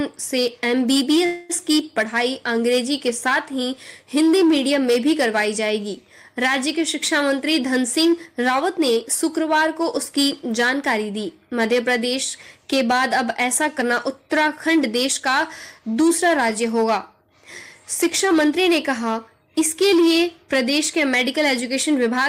से एमबीबीएस की पढ़ाई अंग्रेजी के साथ ही हिंदी मीडियम में भी करवाई जाएगी राज्य के शिक्षा मंत्री धन सिंह रावत ने शुक्रवार को उसकी जानकारी दी मध्य प्रदेश के बाद अब ऐसा करना उत्तराखंड देश का दूसरा राज्य होगा शिक्षा मंत्री ने कहा इसके लिए प्रदेश के मेडिकल एजुकेशन विभाग